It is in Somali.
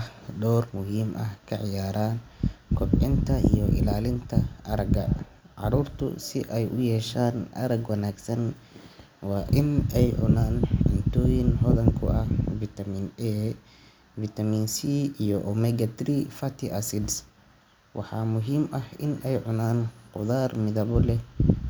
ah ay door muhiim ah ka ciyaaraan kobcinta iyo ilaalinta aragga. Caruurtu si ay u yeeshaan arag wanaagsan waa in ay cunaan cuntooyin hodan ku ah Vitamin A, Vitamin C, iyo Omega-3 fatty acids. Waxaa muhiim ah in ay cunaan khudaar midabo leh